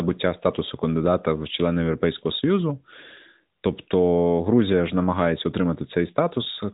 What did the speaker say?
набуття статусу кандидата в члени Європейського Союзу. Тобто Грузія ж намагається отримати цей статус